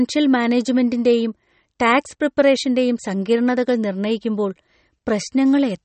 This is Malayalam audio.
മാനേജുമെന്‍റിന്‍റെയും ടാക്സ് പ്രിപ്പറേഷന്‍റെയും സങ്കീർണ്ണതകൾ നിർണയിക്കുമ്പോൾ പ്രശ്നങ്ങൾ